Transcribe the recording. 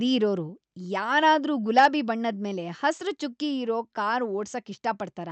ಇರೋರ್‌ ಯಾರಾದ್ರೂ ಗುಲಾಬಿ ಬಣ್ಣದ್ಮೇಲೆ ಹಸ್ರು ಚುಕ್ಕಿ ಇರೋ ಕಾರ್‌ ಓಡ್ಸಕ್‌ ಇಷ್ಟಪಡ್ತಾರಾ?